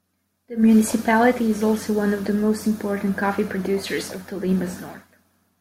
The municipality is also one of the most important coffee producers of Tolima's north.